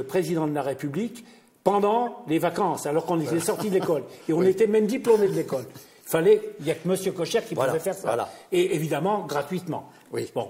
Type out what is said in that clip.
président de la République pendant les vacances, alors qu'on était sorti de l'école. Et on était même diplômé de l'école. Il fallait, il n'y a que M. Cocher qui pouvait faire ça. Et évidemment, gratuitement. Oui. Bon.